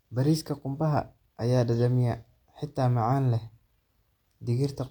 Bariiska qumbaha ayaa dhadhamiyaa xitaa macaan leh digirta